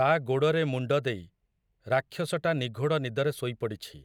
ତା ଗୋଡ଼ରେ ମୁଣ୍ଡ ଦେଇ, ରାକ୍ଷସଟା ନିଘୋଡ଼ ନିଦରେ ଶୋଇ ପଡ଼ିଛି ।